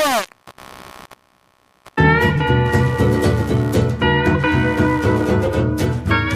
go!